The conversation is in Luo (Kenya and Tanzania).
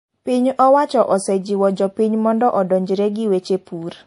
Piny owacho ose jiwo jopiny mondo odonjre gi weche pur.